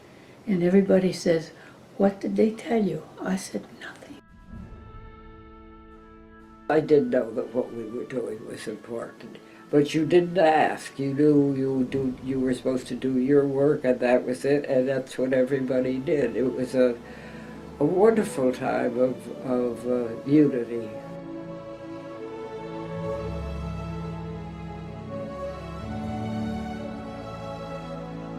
And everybody says, what did they tell you? I said, nothing. I did know that what we were doing was important, but you didn't ask. You knew you, do, you were supposed to do your work and that was it, and that's what everybody did. It was a, a wonderful time of, of uh, unity.